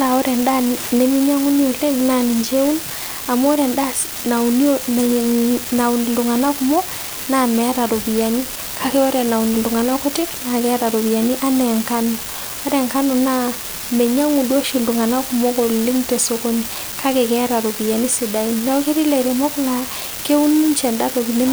la oree nedaa nemeinyanguni oleng ninche eun amu ore enda naun iltunganak kumok naa meet iropiyiani kake oree enaun iltunganak kutii naa ketaa iropiyani enaa enkano oree enkano naa meinyangu duo oshi iltungana kumook oleng tesokoni kake keeta iropiyiani sidain netii ilairemok laa keun ninche enda tooki